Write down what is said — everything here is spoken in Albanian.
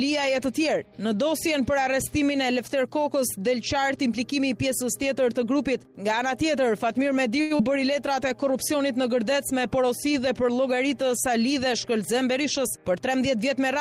Velia e të tjerë. Në dosjen për arrestimin e lefter kokos del qartë implikimi i pjesës tjetër të grupit. Nga ana tjetër, Fatmir Mediu bëri letrat e korupcionit në gërdec me porosi dhe për logaritë sali dhe shkëllzem për Për 13 vjet me